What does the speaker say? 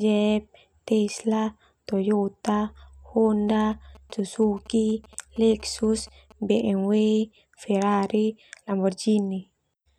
Jeep, Tesla, Toyota, Honda, Suzuki, BMW, Lexus, Ferari, Lamborghini.